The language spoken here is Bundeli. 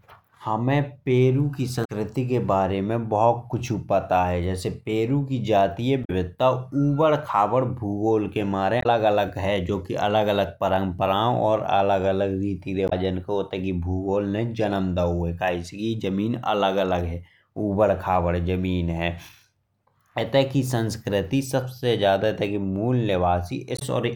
हमें पेरु की संस्कृति के बारे में बहुत कुछ पता है। जैसे पेरु की जातीय विविधता उबड़ खाबड़ भूगोल के मारे अलग अलग है। जो की अलग अलग परंपराओं और अलग अलग रीति रिवाजों को उत्ते की भूगोल ने जन्म दिया है। कहे की जमीन अलग अलग ही उबड़ खाबड़ जमीन है। इत्ते की संस्कृति सबसे ज्यादा इत्ते के मूल निवासी और